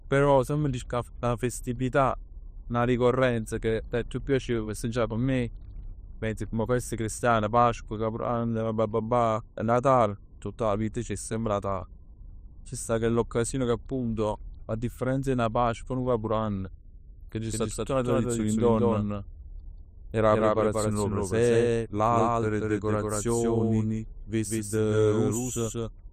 Però se mi riesc a fa 'na festività, 'na ricorrenza che è più piacevole 'a festeggià, p' me, penso come festa cristiana Pasqua, Capodann, Natal, ij t' dicess semp Natal. Ci sta chell'occasione che appunto a differenza 'e 'na Pasqua o nu Capodann che sta tutt 'na tradizione intorno. Da 'a preparazione d' 'o presepe, l'albero, 'e decorazioni. Viestet russ,